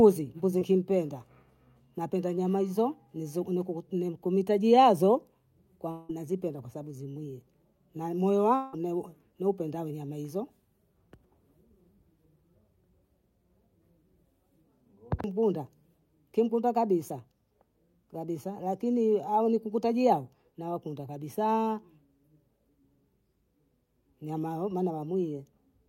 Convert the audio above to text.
mbuzi, mbuzi nkimpenda. Napenda nyama hizo nizo ku- kum- kumitajiazo kwamba nazipenda kwasababu zimwie na moyo wangu nau- naupenda nyama hizo. Kimbunda kimbunda kabisa. kabisa lakini hao nikikutajia hao nawapenda kabisaa nyama yao maana wamwie.